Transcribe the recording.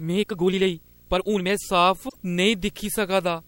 में इक गोली लेई, पर हून में साफ नेईं दिक्खी सका दा